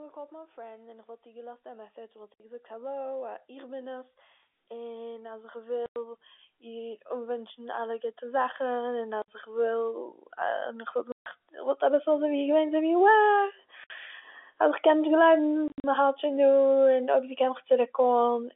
אנגעקאלט מיין פרענד און איך וואלט איר געלאזט א מעסעדזש איך וואלט איר געזאגט אז העלא אז איך בין עס און אז איך וויל איר אנווינטשן אלע גוטע זאכן און אז איך וויל און איך וואלט געמאכט איך וואלט א ביסל אזוי וואו געווען אזוי וואו ווא אז איך קען נישט גלייבן אז מ'האלט שױן דא און אויב זי קען מיך צוריקקאלן